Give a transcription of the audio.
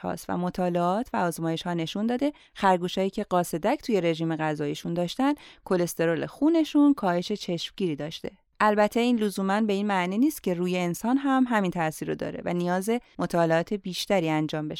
هاست و مطالعات و آزمایش ها نشون داده خرگوشهایی که قاصدک توی رژیم غذاییشون داشتن کلسترول خونشون کاهش چشمگیری داشته. البته این لزوما به این معنی نیست که روی انسان هم همین تاثیر رو داره و نیاز مطالعات بیشتری انجام